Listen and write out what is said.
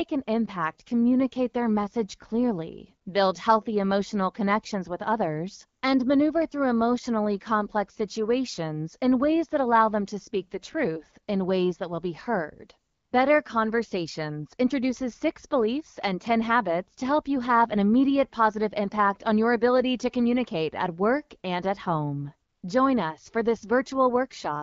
an impact communicate their message clearly, build healthy emotional connections with others, and maneuver through emotionally complex situations in ways that allow them to speak the truth in ways that will be heard. Better Conversations introduces six beliefs and 10 habits to help you have an immediate positive impact on your ability to communicate at work and at home. Join us for this virtual workshop